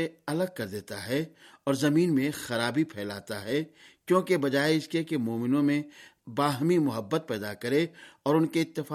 الگ کر دیتا ہے اور زمین میں خرابی پھیلاتا ہے کیونکہ بجائے اس کے کہ مومنوں میں باہمی محبت پیدا کرے اور ان کے اتفاق